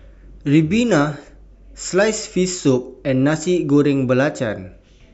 Ribena Sliced Fish Soup and Nasi Goreng Belacan